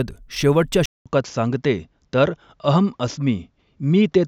शेवटच्या श्लोकात सांगते तर अहं अस्मि मी ते